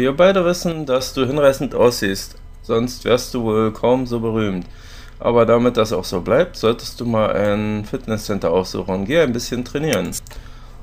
Wir beide wissen, dass du hinreißend aussiehst. Sonst wärst du wohl kaum so berühmt. Aber damit das auch so bleibt, solltest du mal ein Fitnesscenter aufsuchen. Geh ein bisschen trainieren.